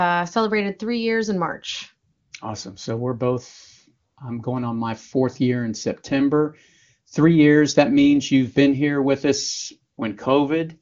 uh, celebrated three years in March. Awesome. So we're both. I'm going on my fourth year in September. Three years. That means you've been here with us when COVID